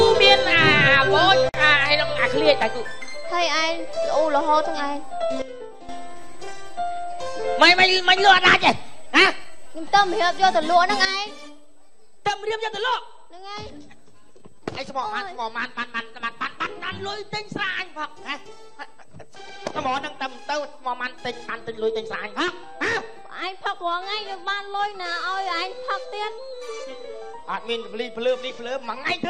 មានអាបូចអាអីនឹងអាឃ្លៀចតែគូហើយឯងល្អលហោទាំងឯងមិនមិនមិនលក់អត់អាចទេណាខ្ញុំទៅរៀបយកទៅលក់ហ្នឹងឯងទៅរៀបយកទៅលក់ហ្នឹងឯងឯងស្មោះបានស្មោះបានបានបានបានបានបានបានលុយទិញស្រាអញផងណាស្មោះហ្នឹងតែមិនទៅស្មោះបានទិញបានទិញលុយទិញស្រាអញផងណាអញផឹកព្រោះថ្ងៃខ្ញុំបានលុយណាឲ្យអញផឹកទៀតអត់មានពលីភ្លើបនេះភ្លើបមួយថ្ងៃធ្វ